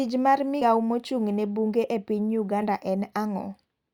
mar migao mochunng' ne bunge e piny Uganda en ang'o?